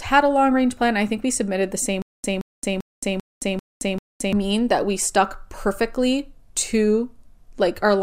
had a long range plan. I think we submitted the same mean that we stuck perfectly to like our